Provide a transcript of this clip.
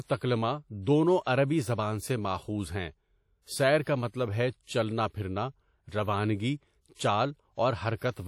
تکلمہ دونوں عربی زبان سے ماخوذ ہیں سًیر کا مطلب ہے چلنا پھرنا، روانگی، چال اور حرکت